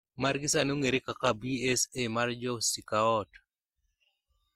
magi sani ong’ere kaka BSA mar Jo Sikaot.